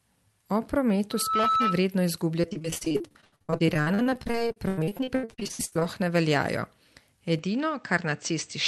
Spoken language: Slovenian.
O prometu sploh ni vredno izgubljati besed, od Irana naprej prometni predpisi sploh ne veljajo, edino, kar na cesti šteje,